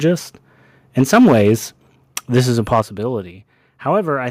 largest? In some ways, this is a possibility. However, I